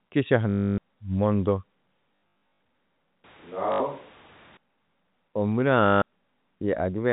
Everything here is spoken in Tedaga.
kiša mundu, lau ômuree-ã yê adibaa-ã